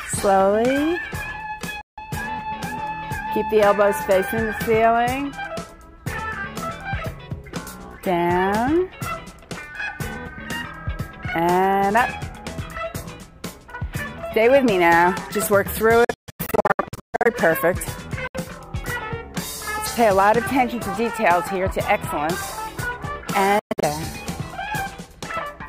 slowly. Keep the elbows facing the ceiling. Down. And up. Stay with me now. Just work through it. Keep the form very perfect. pay a lot of attention to details here, to excellence. And down.